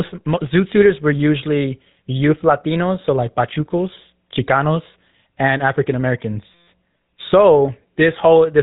mo- zoot suiters were usually youth Latinos, so like Pachucos, Chicanos, and African Americans. So this whole this